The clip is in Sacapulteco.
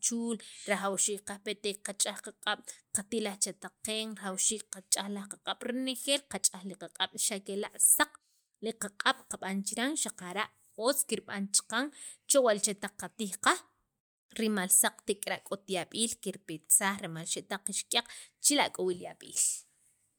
qachul rajawxiik kajpetek qach'aj qaq'ab' qitij laj chetaq qeen rajawxiik qach'aj laj qaq'ab' renejeel qach'aj laj qaq'ab' xakela' saq qab'an chiran xa kela' otz kirb'an chaqan saq li chetaq qatijqaj rimal wa saq k'ot yab'iil kirpetsaaj rimaal xe'taq qixk'yaq chira' k'o wi' yab'iil.